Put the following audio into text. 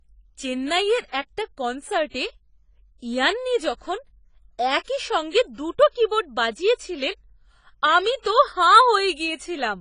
চেন্নাইয়ের একটা কনসার্টে ইয়ান্নি যখন একই সঙ্গে দুটো কীবোর্ড বাজিয়েছিলেন, আমি তো হাঁ হয়ে গিয়েছিলাম!